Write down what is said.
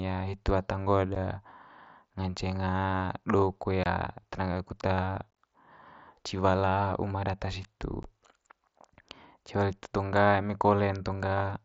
Hanya hitu ata nggo'd de nganceng do koe tenaga kut ciwal uma data situ. Ciwal itu tong ga eme kole'n tong ga